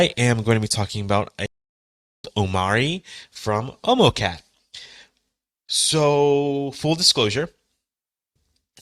am going to be talking about a Omori from Omocat. So full disclosure,